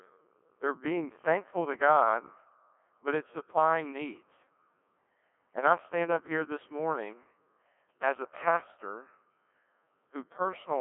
they're being thankful to God, but it's supplying needs. And I stand up here this morning as a pastor who personally,